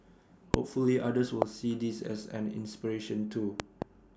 hopefully others will see this as an inspiration too